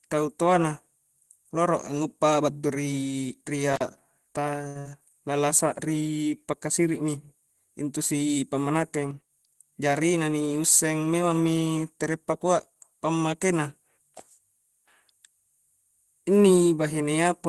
tau toa na rolo, annguppa battu ri ata la'lasa ri paka siri'mi intu si pammanakeng, jari na ni usseng memang mi ntere pakua pammake na, inni bahinea